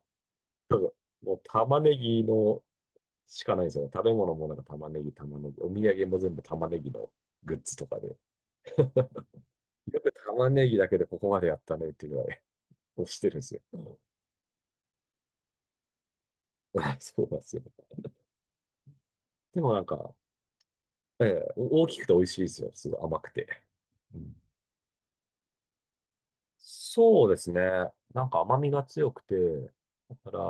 もう玉ねぎのしかないですよね。食べ物もなんか玉ねぎ、玉ねぎ。お土産も全部玉ねぎのグッズとかで。よく玉ねぎだけでここまでやったねっていうぐらい押してるんですよ。うん そうなんですよ。でもなんか、ええ、大きくて美味しいですよ。すごい甘くて。うんそうですね。なんか甘みが強くて、だから、